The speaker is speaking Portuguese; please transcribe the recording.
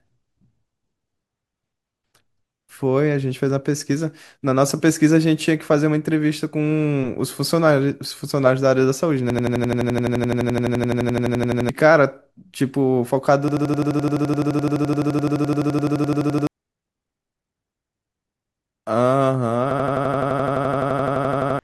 foi, a gente fez uma pesquisa. Na nossa pesquisa, a gente tinha que fazer uma entrevista com os funcionários, os funcionários da área da saúde, né? E, cara, tipo, focado Aham,